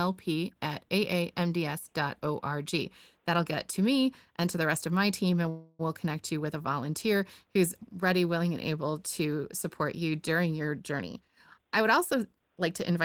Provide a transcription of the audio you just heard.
L P, at aamds.org. That'll get to me and to the rest of my team, and we'll connect you with a volunteer who's ready, willing, and able to support you during your journey. I would also like to invite